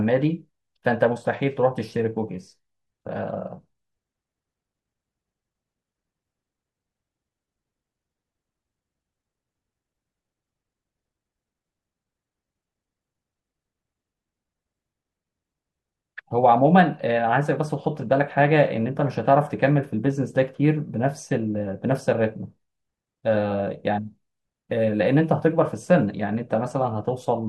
حمادي فأنت مستحيل تروح تشتري كوكيز هو عموما آه، عايزك بس تحط في بالك حاجة إن أنت مش هتعرف تكمل في البيزنس ده كتير بنفس ال بنفس الريتم آه، آه، لان انت هتكبر في السن يعني انت مثلا هتوصل